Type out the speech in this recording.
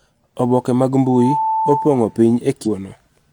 Oboke mag mbui opong'o piny e kawuono